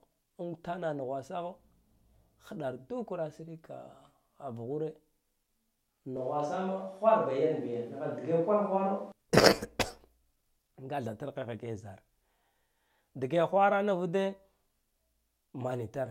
unta nuhwasaho haɗar dukur asiri ka a vuhare nuhwasa ma hwar ba yan biya niha dige kwal hwaro gathatarhe ha kizara dige hwara nivude manitan